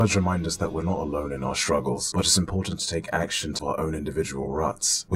words remind us that we're not alone in our struggles, but it's important to take action to our own individual ruts. We